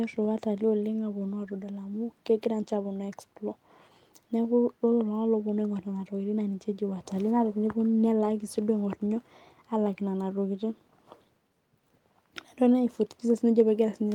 oleng watalii apuonu atadol amu kegira naa ninche apuonu i explore neeku iyiolo iltung'ana apuonu aing'or Kuna tokitin nelakua enana tokitin ore enewueji nejii fort Jesus naa ninye egira apa